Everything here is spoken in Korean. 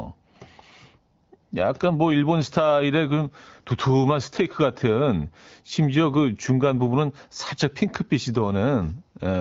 약간 뭐 일본 스타일의 그 두툼한 스테이크 같은 심지어 그 중간 부분은 살짝 핑크빛이 도는 에,